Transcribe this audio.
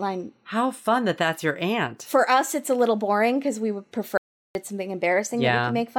Dateline. How fun that that's your aunt. For us, it's a little boring because we would prefer did something embarrassing yeah. that we could make